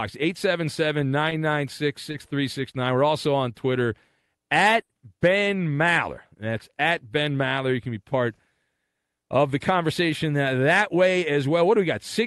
Fox, 877 996 6369. We're also on Twitter at Ben Maller. That's at Ben Maller. You can be part of the conversation that, that way as well. What do we got? Six